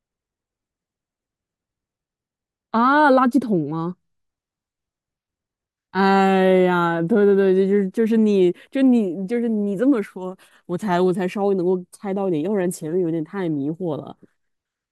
啊，垃圾桶吗？哎呀，对对对，就是就是你，就你就是你这么说，我才我才稍微能够猜到一点，要不然前面有点太迷惑了。